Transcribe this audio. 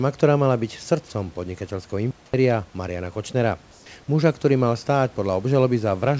ktorá mala byť srdcom podnikateľského impéria Mariana Kočnera. Muža, ktorý mal stáť podľa obžaloby za vraždou